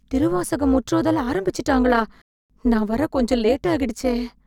திருவாசகம் முற்றோதல் ஆரம்பிச்சுட்டாங்களா? நான் வர கொஞ்சம் லேட்டாகிடுச்சே.